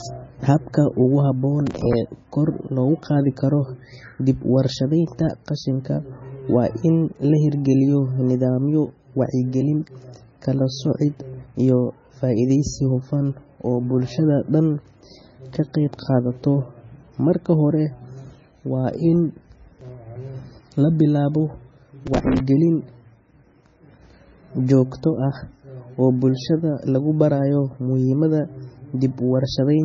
Habka ugu haboon ee koor lagu qadikaro diip warshadeynta qashinka waa in lahergaliyo nadhamiyo wacya galin kalasoocid iyo faideysiga bulashada daan kaqeyb qadato marka hore waa in labilaabo wacyi galin joogto aah o bulshada lagu barayo mihimada diip warshadeynta